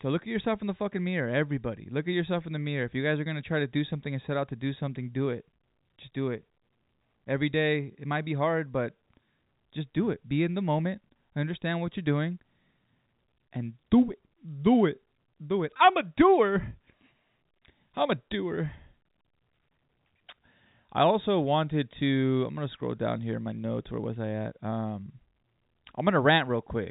So look at yourself in the fucking mirror, everybody. Look at yourself in the mirror. If you guys are going to try to do something and set out to do something, do it. Just do it. Every day, it might be hard, but just do it. Be in the moment, understand what you're doing, and do it. Do it. Do it. I'm a doer. I'm a doer. I also wanted to. I'm gonna scroll down here in my notes. Where was I at? Um, I'm gonna rant real quick.